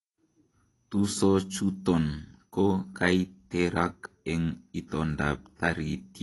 Tisochuton ko kaiterak en itondab taritiet.